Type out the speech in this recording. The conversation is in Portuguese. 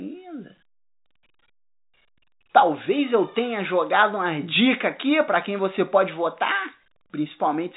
ainda. Talvez eu tenha jogado uma dica aqui para quem você pode votar, principalmente